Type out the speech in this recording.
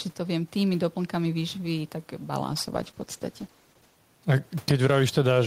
to viem tými doplnkami výživy tak balansovať v podstate. A keď vravíš teda,